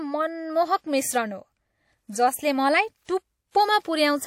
मनमोहक मिश्रण हो जसले मलाई टुप्पोमा पुऱ्याउँछ